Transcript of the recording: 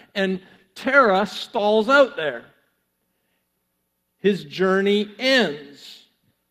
and Terah stalls out there. His journey ends.